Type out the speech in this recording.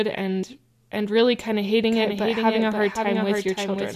and and really kind of hating it but having a hard time with your children.